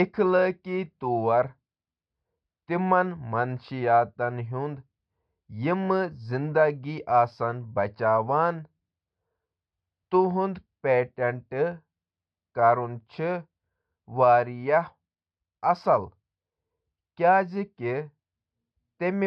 زندگی بچاون وٲل دوہن پیٹنٹ کرنٕچ اخلاقیات چِھ اکھ متنازعہ موضوع یتھ منز